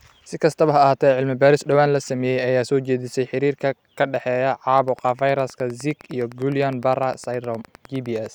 Si kastaba ha ahaatee, cilmi-baaris dhowaan la sameeyay ayaa soo jeedisay xiriirka ka dhexeeya caabuqa fayraska Zika iyo Guillain Barre syndrome (GBS).